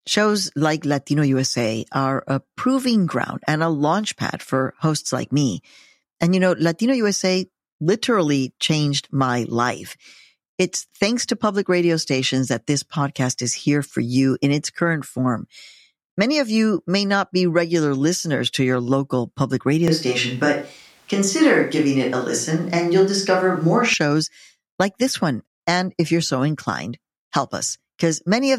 Shows like Latino USA are a proving ground and a launch pad for hosts like me. And you know, Latino USA literally changed my life. It's thanks to public radio stations that this podcast is here for you in its current form. Many of you may not be regular listeners to your local public radio station, but consider giving it a listen and you'll discover more shows like this one. And if you're so inclined, Help us because many of